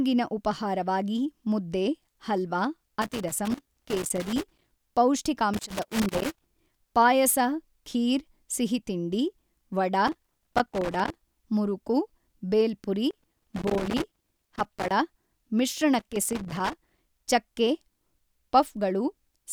ಉಪಾಹಾರವಾಗಿ ಮುದ್ದೆ, ಹಲ್ವ, ಅತಿರಸಂ, ಕೇಸರಿ, ಪೌಷ್ಠಿಕಾಂಶದ ಉಂಡೆ, ಪಾಯಸ ಖೀರ್ ಸಿಹಿತಿಂಡಿ, ವಡ, ಪಕೋಡ, ಮುರುಕು, ಬೇಲ್ಪುರಿ, ಬೋಳಿ, ಹಪ್ಪಳ, ಮಿಶ್ರಣಕ್ಕೆ ಸಿದ್ಧ, ಚಕ್ಕೆ, ಪಫ್ಗಳು,